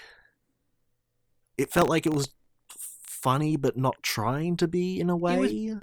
it felt like it was funny but not trying to be in a way. It was,